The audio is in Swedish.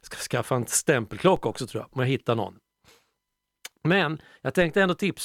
Jag ska skaffa en stämpelklocka också tror jag, om jag hittar någon. Men jag tänkte ändå tipsa,